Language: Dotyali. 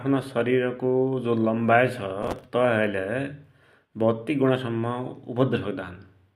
आफ्ना सरिरको जो लम्बाई छ, तै हैलै भौत्ति गुणासम्म उफद्दु सक्दान